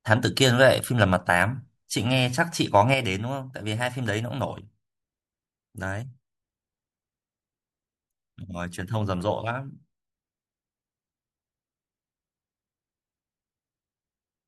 Thám Tử Kiên với lại phim Lật Mặt Tám. Chị nghe chắc chị có nghe đến đúng không? Tại vì hai phim đấy nó cũng nổi. Đấy, rồi truyền thông rầm rộ lắm.